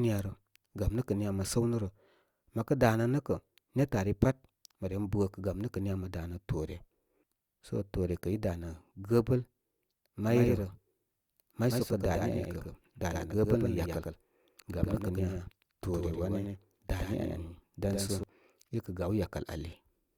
niyi rə. Gam nə’ kə’ niya mə səw nə’ rə. Mə kə’ dà nə’ nə’ kəꞌ, netə ari fat mə ren bətə’ gam nə’ kə’ niya mə da’ nə’g toore. Sə toore kə í dān ə gə bəl may rə. May sokə dāní áy kə’ danə gəbəl- nə’ yakəl. Gamnə’ kəꞌ niya toore wane dá ni aui dan so í kə’ gaw yakəl ali.